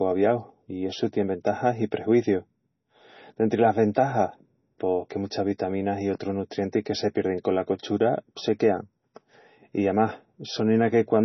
aviaus, i essu tien ventajas i prejuízius. Dentri las ventajas, pos... que muchas vitaminas i otrus nutrientis que se pierdin cola cochura se quean..., i amás, sonin a caiquandu